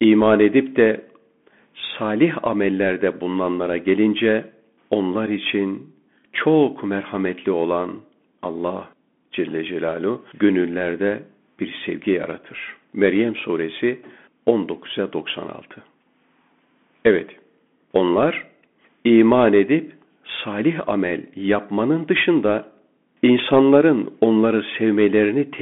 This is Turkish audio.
İman edip de salih amellerde bulunanlara gelince onlar için çok merhametli olan Allah Celle Celaluhu gönüllerde bir sevgi yaratır. Meryem suresi 19'a 96. Evet. Onlar iman edip salih amel yapmanın dışında insanların onları sevmelerini